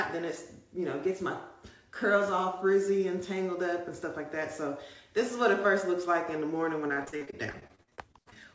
then it's, you know, gets my curls all frizzy and tangled up and stuff like that. So this is what it first looks like in the morning when I take it down.